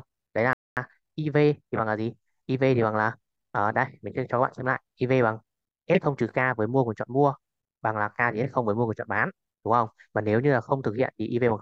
đấy là iv thì bằng là gì iv thì bằng là ở ờ, à, đây mình sẽ cho các bạn xem lại iv bằng s không trừ k với mua của chọn mua bằng là k thì s không với mua của chọn bán đúng không và nếu như là không thực hiện thì iv bằng